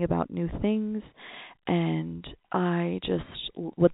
about new things. And I just would